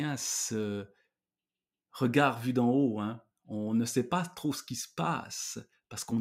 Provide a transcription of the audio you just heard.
ce regard vu d'en haut. Hein. On ne sait pas trop ce qui se passe, parce qu'on